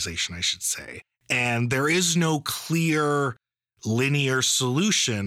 I should say. And there is no clear linear solution.